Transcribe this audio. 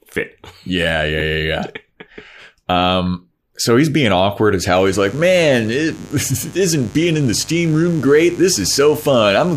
fit. Yeah, yeah, yeah, yeah. um, so he's being awkward as hell. He's like, man, it, isn't being in the steam room great? This is so fun. I'm